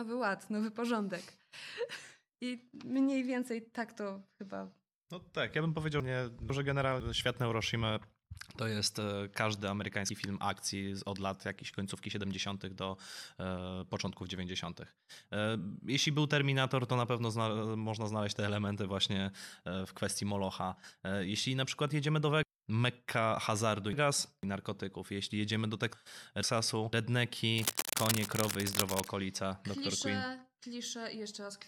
nowy ład, nowy porządek. I mniej więcej tak to chyba no tak, ja bym powiedział, że generalnie e, świat Neuroshima to jest e, każdy amerykański film akcji od lat jakiejś końcówki 70. do e, początków 90. E, jeśli był Terminator, to na pewno zna można znaleźć te elementy właśnie e, w kwestii Molocha. E, jeśli na przykład jedziemy do Vegas, Mekka hazardu i narkotyków. Jeśli jedziemy do Teksasu, redneki, konie, krowy i zdrowa okolica. Klisze, Dr. Queen. klisze i jeszcze raz